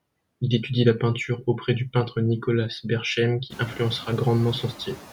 Il étudie la peinture auprès du peintre Nicolaes Berchem qui influencera grandement son style.